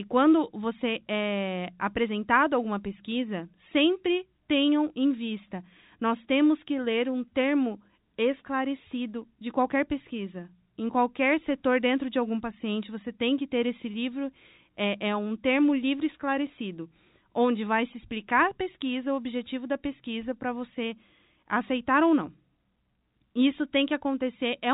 quando você é apresentado alguma pesquisa, sempre tenham em vista. Nós temos que ler um termo esclarecido de qualquer pesquisa. Em qualquer setor dentro de algum paciente, você tem que ter esse livro, é, é um termo livre esclarecido, onde vai se explicar a pesquisa, o objetivo da pesquisa, para você aceitar ou não. Isso tem que acontecer, é